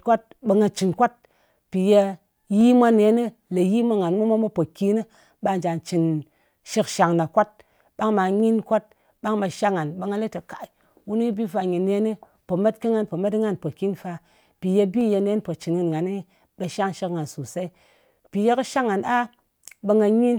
kwat, ɓe nga cɨn kwat. Mpì ye yi mwa, nen le yi mwa ngan ko mwa met pokin, ɓà njà cɨn shɨkshang ɗa kwat. Ɓang ɓà nyin kwat, ɓang ɓe shang ngan ɓe ngà lɨ te kai, wùni bi fan nyɨ nen pò met kɨ ngan, po met kɨ ngan mpòkin fa, mpì ye bi ye nen po cɨn kɨnɨ ngan mwa ɓe shangshɨk ngan sosei. Mpì ye kɨ shang ngan a, ɓe nga nyin,